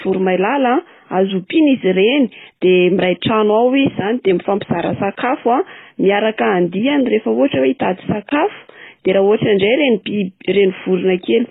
voromailala a, azo ompina izy ireny. De miray trano ao izy zany, de mifampizara sakafo a. Miaraka andiany rehefa ohatra hoe hitady sakafo. Dia raha ohatra indray ireny biby- ireny vorona kely